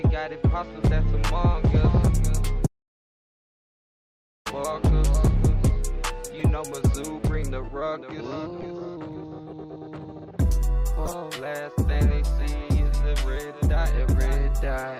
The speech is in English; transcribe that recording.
got imposters that's among us. no Mizzou, bring the ruckus. Last thing they see is the red dot, a red dot.